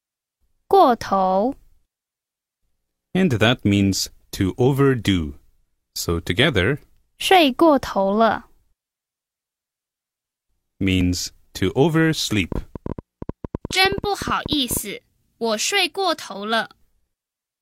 过头。And that means to overdo. So together, 睡过头了 means to oversleep. 真不好意思，我睡过头了。